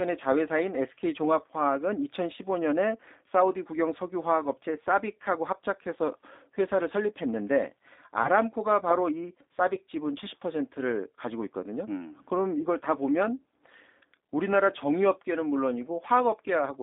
자회사인 SK종합화학은 2015년에 사우디 국영 석유화학업체 사빅하고 합작해서 회사를 설립했는데 아람코가 바로 이 사빅 지분 70%를 가지고 있거든요. 음. 그럼 이걸 다 보면 우리나라 정유업계는 물론이고 화학업계하고도